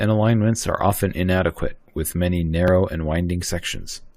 and alignments are often inadequate, with many narrow and winding sections.